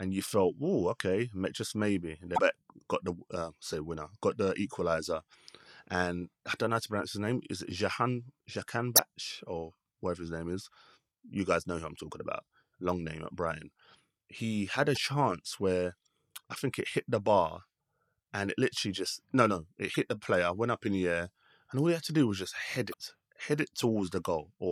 and you felt, oh, okay, just maybe. And Welbeck mm. got the uh, say winner, got the equaliser, and I don't know how to pronounce his name. Is it Jahan Batch or whatever his name is? You guys know who I'm talking about. Long name at uh, Brighton. He had a chance where I think it hit the bar, and it literally just no, no, it hit the player, went up in the air, and all he had to do was just head it, head it towards the goal or